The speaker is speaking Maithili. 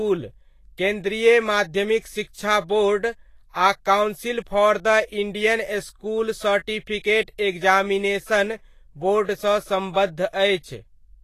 केन्द्रीय माध्यमिक शिक्षा बोर्ड आ council for the Indian school certificate examination बोर्डसँ सम्बद्ध अछि।